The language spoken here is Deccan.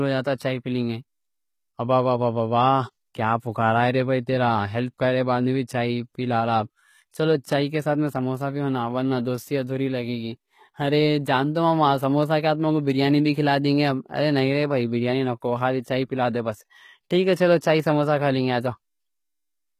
ہو جاتا، چائے پی لیں گے؟ بابا بابا بابا بابا! کیا پکارا رے؟ رے بھائی، تیرا ہیلپ کر رہے، بندی بھی چائے پلا رہا۔ چلو چائے کے ساتھ سموسا بھی ہونا، ورنہ دوستی ادھوری لگے گی۔ ارے جان تو ماما، سموسا کے آتے مگو بریانی بھی کھلا دیں گے۔ نئیں رے بھائی، بریانی نہ کو، ہاں دے چائے پلا دے بس۔ ٹھیک ہے، چلو چائے سموسا کھا لیں گے، آجو۔